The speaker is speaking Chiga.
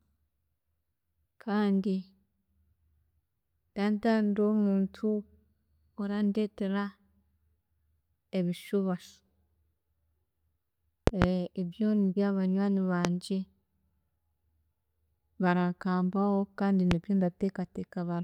kandi ndaba ntarenda omuntu orandeetera ebishuba, ebyo nibyo banywaani bangye barangambaho kandi nibyo ndateekateeka